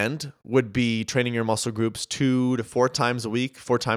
end would be training your muscle groups two to four times a week, four times